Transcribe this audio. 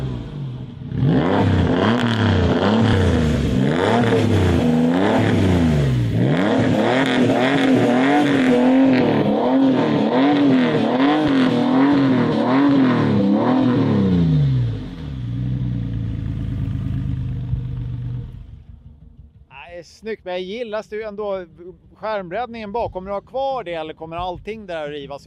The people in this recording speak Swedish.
Snyggt, men jag gillar ändå Skärmbreddningen bakom, kommer du ha kvar det eller kommer allting där rivas